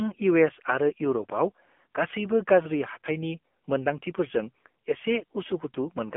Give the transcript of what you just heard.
U. S. आरो इउरपआव गासैबो गाज्रि हाथाइनि मोनदांथिफोरजों एसे उसुखुथु